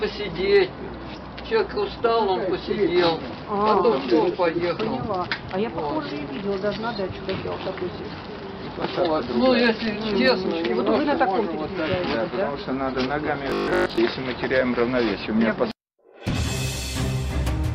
посидеть человек устал, он посидел, а, потом все поехал. Поняла. А я похоже и видела, даже на дачу хотел такой вот. Ну, если честно, вот вы на таком вот так, да, да, потому что надо ногами опираться, если мы теряем равновесие. У меня